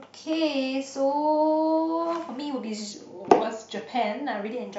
okay so for me will be uh was Japan I really enjoyed